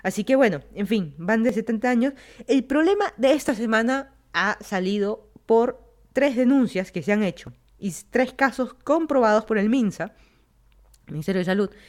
Así que bueno, en fin, van de 70 años. El problema de esta semana ha salido por tres denuncias que se han hecho y tres casos comprobados por el MINSA, Ministerio de Salud,